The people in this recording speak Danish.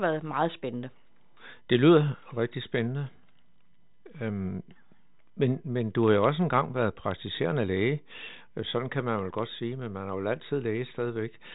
været meget spændende. Det lyder rigtig spændende. Øhm, men, men du har jo også engang været praktiserende læge. Sådan kan man jo godt sige, men man er jo altid læge stadigvæk.